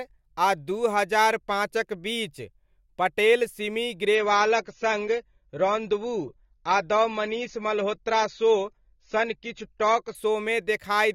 आ दू हजार पाँचक बीच, पटेल सिमी ग्रेवालक सङ्ग रौन्दवु'' आ 'द मनीष मल्होत्रा शो' सन किछु टॉक शोमे देखाइ